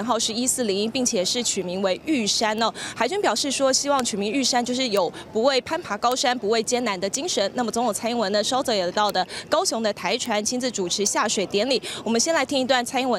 号是一四零一，并且是取名为玉山哦。海军表示说，希望取名玉山，就是有不畏攀爬高山、不畏艰难的精神。那么，总统蔡英文呢，稍早也到的高雄的台船，亲自主持下水典礼。我们先来听一段蔡英文